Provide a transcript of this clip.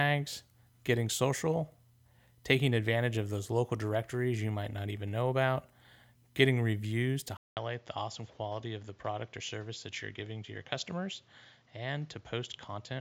tags, getting social, taking advantage of those local directories you might not even know about, getting reviews to highlight the awesome quality of the product or service that you're giving to your customers, and to post content